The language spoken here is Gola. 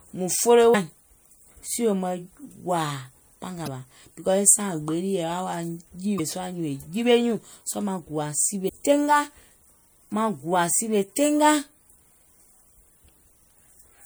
mùŋ folo taìŋ siwè mɔ̀ɛ̀ wòà pàngàà yèwà, because e sàaŋ gbee lii è yaà wa jìwè sùà nyùùŋ, è jiwe nyùùŋ. Sɔɔ̀ maŋ gùà sìwè teenga, maŋ gùà sìwè teenga.